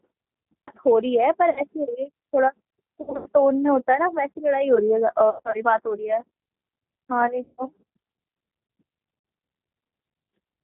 बात हो रही है पर ऐसी हो रही है थोड़ा कूल टोन में होता है ना वैसी लड़ाई हो रही है सॉरी बात हो रही है हाँ नहीं तो